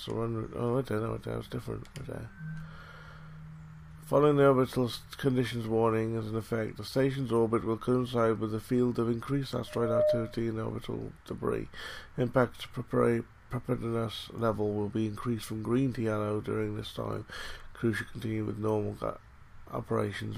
the one. Oh, right there, right there, it's different. Right there. Following the orbital conditions warning as an effect, the station's orbit will coincide with a field of increased asteroid activity and orbital debris. Impact preparedness level will be increased from green to yellow during this time. Crew should continue with normal operations,